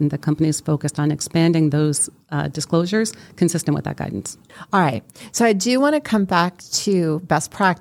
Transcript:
that companies focused on expanding those uh, disclosures consistent with that guidance. All right. So I do want to come back to best